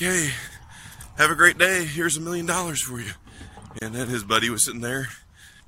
hey, have a great day. Here's a million dollars for you. And then his buddy was sitting there,